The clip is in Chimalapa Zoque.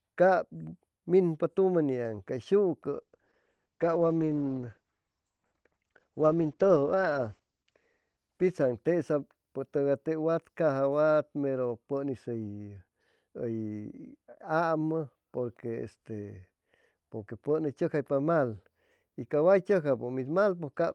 cab minpa tumu niyaam cay shu'cy ca wam min tuju'a pitsaan tesa putuga wat meru pun is uy amu pur que pun